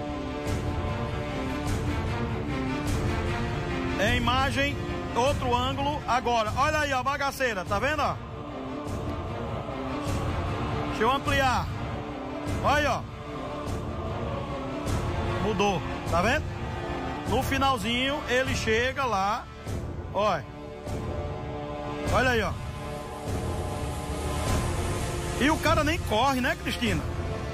É imagem, outro ângulo agora. Olha aí, ó, bagaceira, tá vendo? Ó? Deixa eu ampliar. Olha aí, ó. Mudou, tá vendo? No finalzinho ele chega lá, olha. Olha aí, ó. E o cara nem corre, né, Cristina?